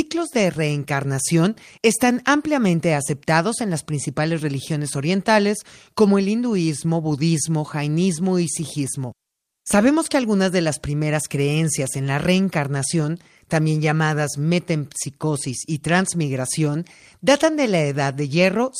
ciclos de reencarnación están ampliamente aceptados en las principales religiones orientales como el hinduismo, budismo, jainismo y sijismo. Sabemos que algunas de las primeras creencias en la reencarnación, también llamadas metempsicosis y transmigración, datan de la Edad de Hierro